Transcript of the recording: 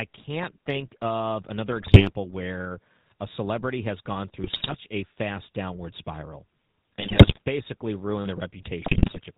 can't think of another example where a celebrity has gone through such a fast downward spiral and has basically ruined their reputation in such a